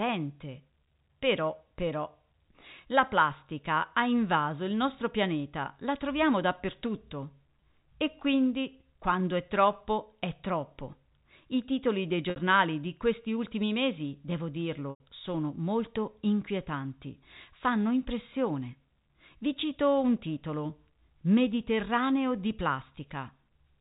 trasparente. Però, però, la plastica ha invaso il nostro pianeta, la troviamo dappertutto. E quindi, quando è troppo, è troppo. I titoli dei giornali di questi ultimi mesi, devo dirlo, sono molto inquietanti, fanno impressione. Vi cito un titolo. Mediterraneo di plastica.